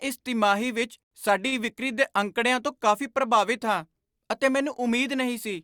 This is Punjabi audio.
ਇਸ ਤਿਮਾਹੀ ਵਿੱਚ ਸਾਡੀ ਵਿਕਰੀ ਦੇ ਅੰਕੜਿਆਂ ਤੋਂ ਕਾਫ਼ੀ ਪ੍ਰਭਾਵਿਤ ਹਾਂ ਅਤੇ ਮੈਨੂੰ ਉਮਾਦ ਨਹੀਂ ਸੀ